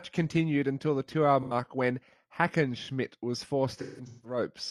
continued until the two-hour mark, when Hackenschmidt was forced against the ropes.